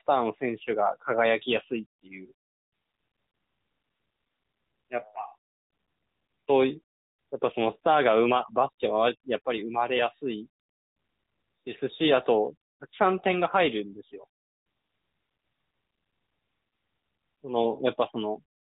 ターの選手が輝きやすいっていう、やっぱそういう、やっぱそのスターが生ま、バスケはやっぱり生まれやすいですし、あと、たくさん点が入るんですよ。その、やっぱその、